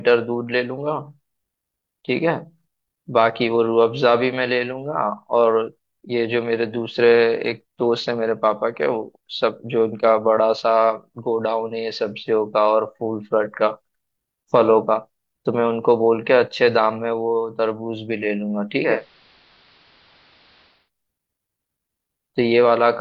litre दूध ले लूंगा ठीक है बाकी वो रूह अफ़ज़ा भी मैं ले लूंगा और ये जो मेरे दूसरे एक दोस्त है मेरे पापा के वो सब जो उनका बड़ा सा गोडाउन है ये सब्जियों का और फूल फ्रूट का फलों का तो मैं उनको बोल के अच्छे दाम में वो तरबूज भी ले लूंगा ठीक है तो ये वाला